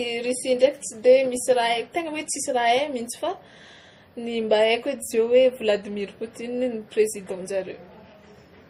Russie ndraiky tsy de misy raha hay tegna hoe tsisy raha hay mihitsy fa ny mba haiko edy zao hoe Vladimir Poutine no président-jareo.